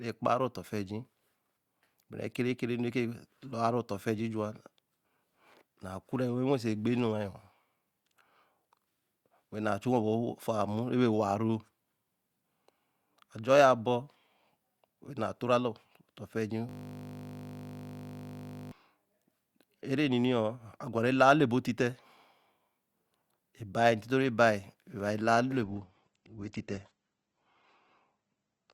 re kpa-re otor fieji, be re ke re nu re lor wa re, otor fieji ju wa, na kure wen halt so ekpe nu weii na chulhan loo ofa mo e be re be wai ru-u ajo a bo, weiina lor tor fa eji āre nni a gware la le bo tillel ban̄ tito re bai be baīn lāa lorso wen tittel,